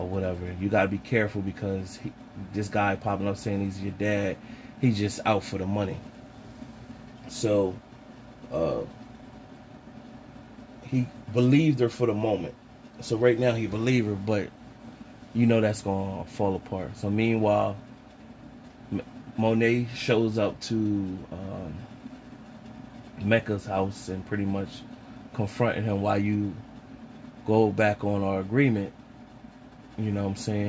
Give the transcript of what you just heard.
or whatever. You gotta be careful because he, this guy popping up saying he's your dad, he's just out for the money. So, uh, he believed her for the moment. So right now he believed her, but you know that's gonna fall apart. So meanwhile, Monet shows up to um, Mecca's house and pretty much confronting him Why you go back on our agreement. You know what I'm saying?